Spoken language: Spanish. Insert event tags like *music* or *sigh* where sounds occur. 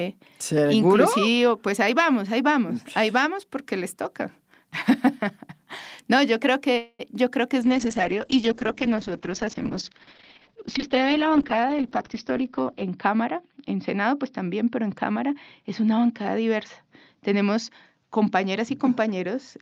inclusivo. Pues ahí vamos, ahí vamos, ahí vamos porque les toca. *laughs* no, yo creo que yo creo que es necesario y yo creo que nosotros hacemos si usted ve la bancada del pacto histórico en Cámara, en Senado, pues también, pero en Cámara es una bancada diversa. Tenemos compañeras y compañeros